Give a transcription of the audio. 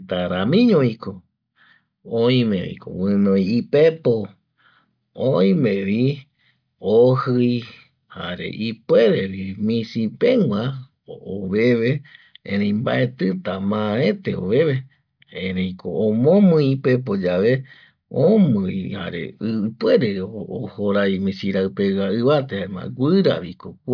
ramiño viko oime viko guinoi ipepo oime vi ojii jare ipuerevi misipegua oveve erei mbaetita maete oveve ereiko omomui ipepo yave omui jare ipuerevi ojorai misiraipegua ivate jaema guira vi ko